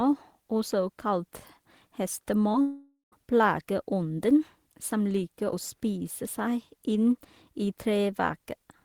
også kalt hestemaur, plageånden som liker å spise seg inn i treverket?